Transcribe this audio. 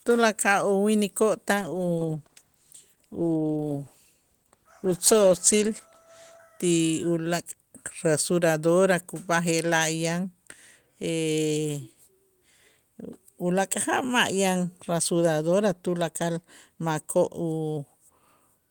Tulakal uwinikoo' tan u- u- utzo'otzil ti ulaak' rasuradora kub'aje'laj yan ulaak' jaab' ma' yan resuradora tulakal makoo' u-